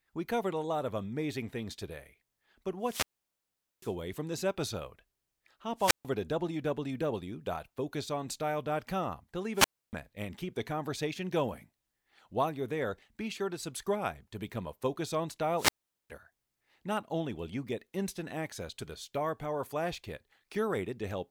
We covered a lot of amazing things today. But takeaway from this episode? Hop over to www.focusonstyle.com to leave comment and keep the conversation going. While you're there, be sure to subscribe to become a Focus on Style insider. Not only will you get instant access to the Star Power Flash Kit, curated to help